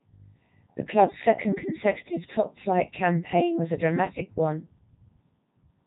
The club's second consecutive top flight campaign was a dramatic one.